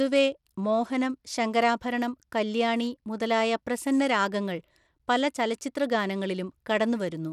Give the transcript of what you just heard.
പൊതുവേ, മോഹനം, ശങ്കരാഭരണം, കല്യാണി മുതലായ പ്രസന്നരാഗങ്ങൾ പല ചലച്ചിത്രഗാനങ്ങളിലും കടന്നുവരുന്നു.